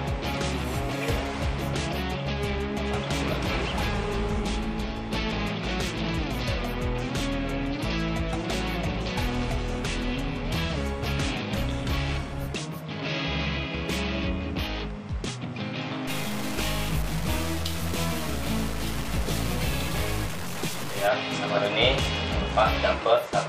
sama sabar ini empat dapat satu